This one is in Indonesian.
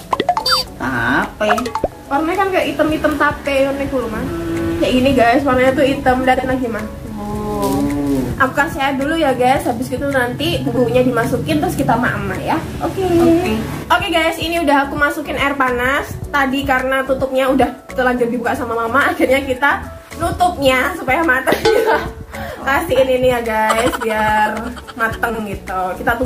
tape warnanya kan kayak hitam-hitam tape ini itu loh mah kayak gini guys warnanya tuh hitam liatin lagi mah oh. aku kasih air dulu ya guys habis itu nanti bumbunya dimasukin terus kita mama ya oke okay. oke okay. okay, guys ini udah aku masukin air panas tadi karena tutupnya udah terlanjur dibuka sama mama akhirnya kita nutupnya supaya matanya pastiin ini ya guys biar mateng gitu kita